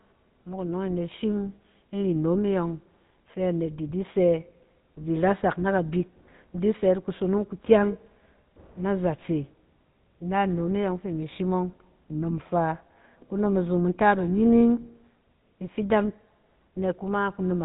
mok anↄng anet shim irin nnom e yↄng fɛ anet di di sɛ idi rasak na kabik in sɛt kusonong kukyang na zatseɛ. Ina nnome yↄng fi imi shim ↄng nnom nfaa-kunom a zumunta banyining ifidang ni kama kunom a